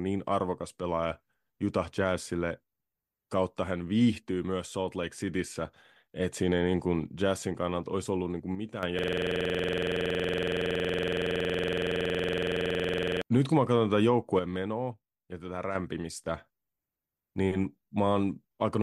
niin arvokas pelaaja Utah Jazzille, kautta hän viihtyy myös Salt Lake Cityssä, että siinä ei niin kuin Jazzin kannalta olisi ollut niin kuin mitään nyt kun mä katson tätä joukkueen menoa ja tätä rämpimistä, niin mä oon alkanut